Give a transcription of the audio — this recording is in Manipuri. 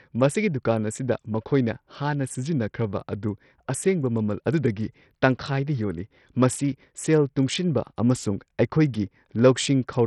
ꯃꯁꯤꯒꯤ ꯗꯨꯀꯥꯟ ꯑꯁꯤꯗ ꯃꯈꯣꯏꯅ ꯍꯥꯟꯅ ꯁꯤꯖꯤꯟꯅꯈ꯭ꯔꯕ ꯑꯗꯨ ꯑꯁꯦꯡꯕ ꯃꯃꯜ ꯑꯗꯨꯗꯒꯤ ꯇꯪꯈꯥꯏꯗ ꯌꯣꯜꯂꯤ꯫ ꯃꯁꯤ ꯁꯦꯜ ꯇꯨꯡꯁꯤꯟꯕ ꯑꯃꯁꯨꯡ ꯑꯩꯈꯣꯏꯒꯤ ꯂꯧꯁꯤꯡ